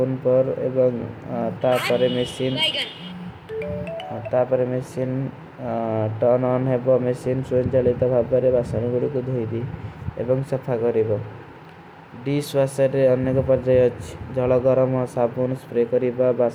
ପର ଏବଂଗ ତାପରେ machine turn on ହୈ ବାସାନ କୋ ଦୋଈ ଦୀ ଏବଂଗ ସଫା କରେଂ। ଡୀଶ୍ଵାସର କେଂବା ହଂଡୀ କୋ ପରିଷକାର ହୈ। ଜଲା ଗରମ ସାବୁନ ପରିଷକାର କରେଂ।